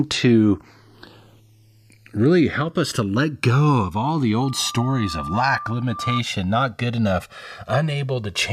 to really help us to let go of all the old stories of lack, limitation, not good enough, unable to